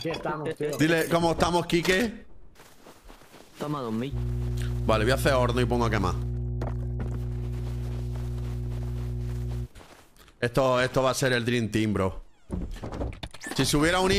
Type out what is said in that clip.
estamos, Dile, ¿cómo estamos, Quique? Toma mil. Vale, voy a hacer horno y pongo a quemar. Esto, esto va a ser el Dream Team, bro. Si se hubiera